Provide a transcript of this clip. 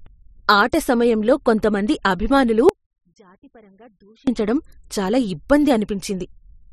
ఆట సమయంలో కొంతమంది అభిమానులు దూషించటం చాలా ఇబ్బంది అనిపించింది.